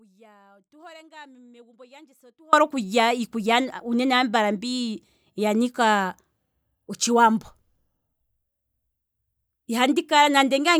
otuhole ngaa uunene nene okulya iikulya mbi yanika otshiwambo, ihandi kala nande ngaa